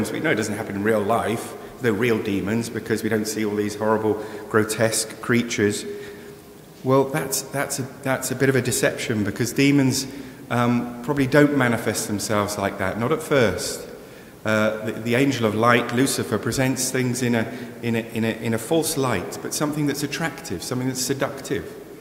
We know it doesn't happen in real life. They're real demons because we don't see all these horrible, grotesque creatures. Well, that's, that's, a, that's a bit of a deception because demons um, probably don't manifest themselves like that, not at first. Uh, the, the, angel of light, Lucifer, presents things in a, in, a, in, a, in a false light, but something that's attractive, something that's seductive.